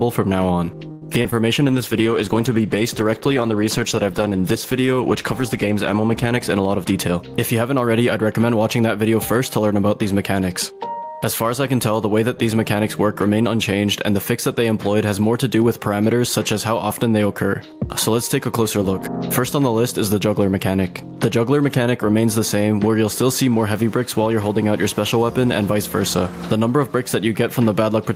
from now on. The information in this video is going to be based directly on the research that I've done in this video, which covers the game's ammo mechanics in a lot of detail. If you haven't already, I'd recommend watching that video first to learn about these mechanics. As far as I can tell, the way that these mechanics work remain unchanged, and the fix that they employed has more to do with parameters such as how often they occur. So let's take a closer look. First on the list is the juggler mechanic. The juggler mechanic remains the same, where you'll still see more heavy bricks while you're holding out your special weapon and vice versa. The number of bricks that you get from the bad luck